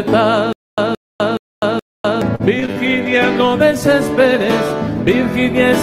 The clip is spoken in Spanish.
libertad. Virginia, no desesperes, Virginia,